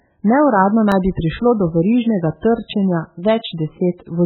Neuradno naj bi prišlo do verižnega trčenja več deset